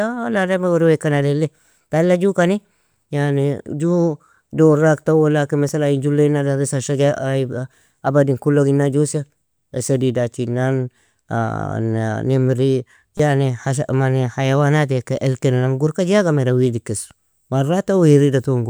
yaalaa ademe werweaka nali li. Tala ju kani, yani ju dorak tawolaki masala ay julle ina daris ay shaj_ay abadin kullog ina jusiy, esedi dachinnan, nimri, yani hasha_mani hayawanateak elkenonam gurka jaga mira wdikesu, marrata wrido ton